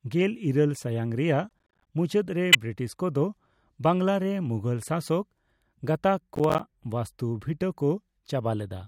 ᱜᱮᱞ ᱤᱨᱟᱹᱞ ᱥᱟᱭᱟᱝ ᱨᱮᱭᱟᱜ ᱢᱩᱪᱟᱹᱫ ᱨᱮ, ᱵᱨᱤᱴᱤᱥ ᱠᱚᱫᱚ ᱵᱟᱝᱞᱟ ᱨᱮ ᱢᱩᱜᱷᱚᱞ ᱥᱟᱥᱚᱠ ᱜᱟᱸᱛᱟᱠ ᱠᱚᱣᱟᱜ ᱵᱟᱥᱛᱩ ᱵᱷᱤᱴᱟᱹ ᱠᱚ ᱪᱟᱵᱟ ᱞᱮᱫᱟ